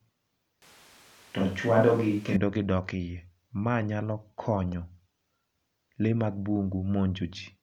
to chwadogi kendo gidok iye, ma nyalo konyo lee mag bungu monjo jii